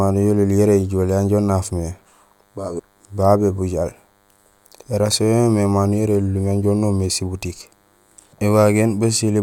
émano yololi yara éjoolee yanja unaaf mé babé bujaal. Ērasihon yo yoomé émano yara élunlum yanja unoomé sibutik. Ēwagéén basilé